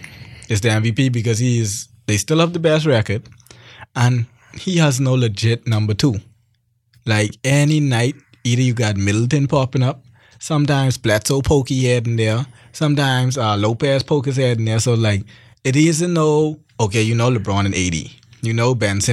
is the MVP because he is. They still have the best record, and he has no legit number two. Like any night, either you got Middleton popping up, sometimes Plateau Pokey head in there, sometimes uh, Lopez Pokey head in there. So like, it isn't no okay. You know LeBron and AD. You know Ben